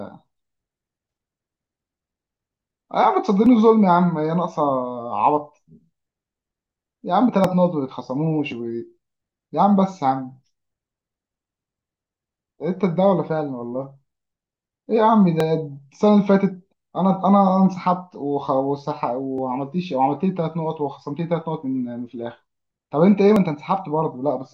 اه بتصدمني ظلم يا عم يا ناقصه عبط يا عم ثلاث نقط ما يتخصموش و... يا عم بس يا عم انت الدوله فعلا والله ايه يا عم ده السنة اللي فاتت انا انا انسحبت وخ... وسح... وعملتيش وعملت لي ثلاث نقط وخصمت لي ثلاث نقط من من في الاخر طب انت ايه ما انت انسحبت برضه لا بس